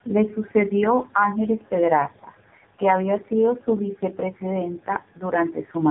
Le sucedió Ángeles Pedraza, que había sido su vicepresidenta durante su